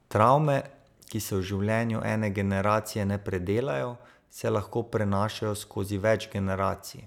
Travme, ki se v življenju ene generacije ne predelajo, se lahko prenašajo skozi več generacij.